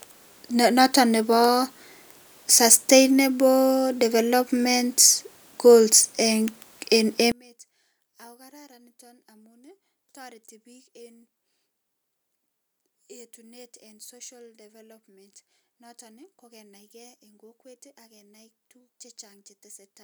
noton nebo sustainable developments goals enn enn emet, ako kararan niton amun ii toreti bik enn yetunet enn social development noton ii kokenaike enn kokwet ak kenai tuguk chechang chetesetai.